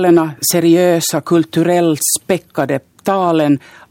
seriösa, kulturellt späckade talen